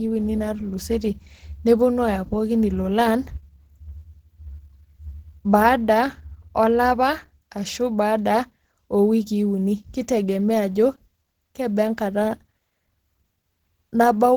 uni naatulusotie, neponu aaya pookin ilolan, baada olapa ashu baada oo wikii uni. Kitegemea ajo, kebaa enkata nabau